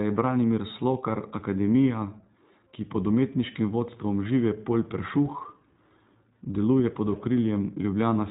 je Branimir Slokar Akademija, ki pod umetniškim vodstvom Žive Polj Peršuh deluje pod okriljem Ljubljana